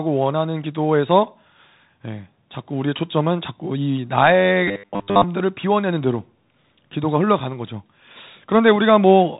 원하는 기도에서 예, 자꾸 우리의 초점은 자꾸 이 나의 어떠함들을 비워내는 대로 기도가 흘러가는 거죠. 그런데 우리가 뭐